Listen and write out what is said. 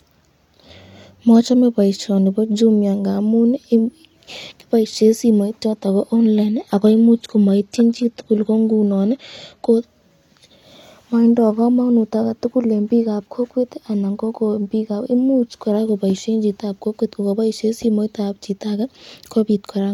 Mochome boishoni bo Jumia ng'amun kiboishen simoit choton ko online ak koimuch komoityin chitukul ak ko ing'unon ko motindo komonut aketukul en biikab kokwet anan kibiik, imuch koboishen kora chitab kokwet kokoboishen simoitab chito akee kobiit kora